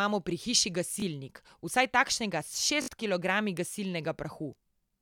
imamo pri hiši gasilnik, vsaj takšnega s šest kilogrami gasilnega prahu.